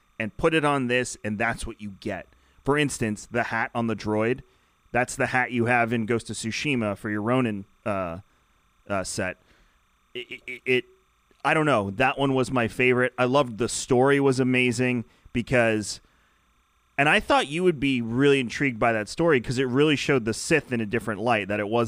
and put it on this, and that's what you get. For instance, the hat on the droid. That's the hat you have in Ghost of Tsushima for your Ronin uh, uh, set. It, it, it, I don't know. That one was my favorite. I loved the story was amazing because, and I thought you would be really intrigued by that story because it really showed the Sith in a different light. That it wasn't